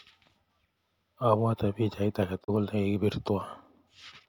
Apwoti pichaiyat ake tukul ne kikipir twai.